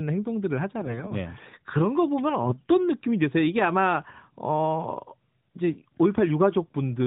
행동들을 하잖아요. 네. 그런 거 보면 어떤 느낌이 드세요? 이게 아마 어 이제 5.18 유가족 분들은